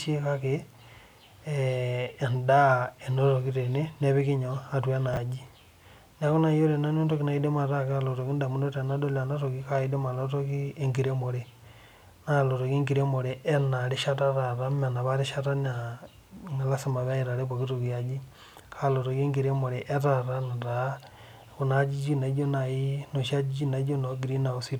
kake endaa enotoki tene nepiki atea enaaji. Neeku naai ore entoki nalotoki indamunot tenadol ena toki na kalotoki enkiremore. Aalotoki enkiremore ena rishata taata mee enopa rishata naa lazima peitaari pooki toki aji. Kalotoki enkiremore e taata kuna ajijik naai, noshi ajijik naaijo ine greenhouse